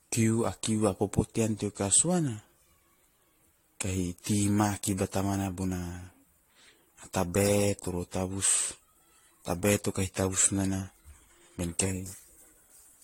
Kiu a kiu a popo tean teo kasuana? Kahi tei make batamana bona tabae toro tavus, tabae to kahi tavus nana bean kahi